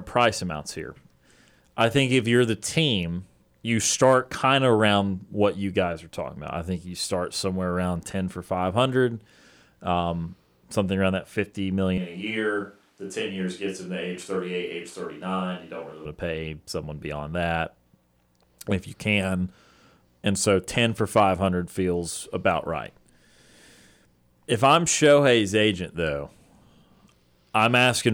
price amounts here. I think if you're the team, you start kind of around what you guys are talking about. I think you start somewhere around 10 for 500, um, something around that 50 million a year. The 10 years gets him to age 38, age 39. You don't really want to pay someone beyond that if you can. And so 10 for 500 feels about right. If I'm Shohei's agent, though, I'm asking